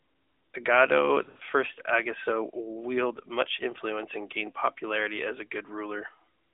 Igodo, the first Ogiso, wielded much influence and gained popularity as a good ruler.